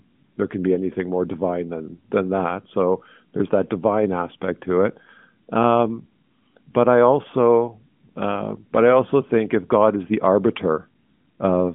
there can be anything more divine than than that so there's that divine aspect to it um, but i also uh, but I also think if God is the arbiter of